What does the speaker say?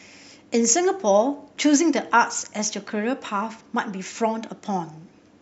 in Singapore choosing the arts as your career path might be frowned upon